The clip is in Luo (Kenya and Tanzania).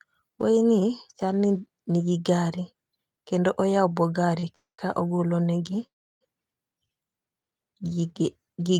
Wuoyi ni chal no nigi gari kendo oywao buo gari ka ogolo ne gi gige